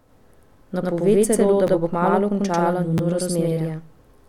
Napove celo, da bo kmalu končala njuno razmerje.